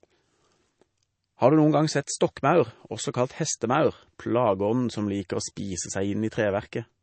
Har du noen gang sett stokkmaur, også kalt hestemaur, plageånden som liker å spise seg inn i treverket?